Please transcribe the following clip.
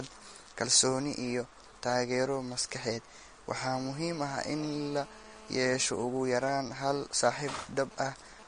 kalsoni iyo tagero maskaxded, waxaa muhiim ah in ugu yaran hal layesho hal saxib dab ah